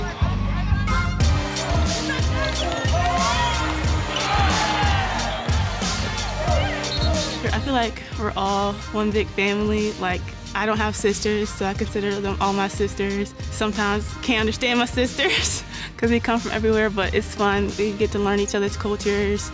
feel like we're all one big family. Like, I don't have sisters, so I consider them all my sisters. Sometimes can't understand my sisters because we come from everywhere, but it's fun. We get to learn each other's cultures.